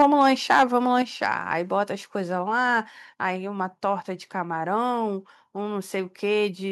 vamos lanchar, vamos lanchar. Aí bota as coisas lá, aí uma torta de camarão, um não sei o quê, de,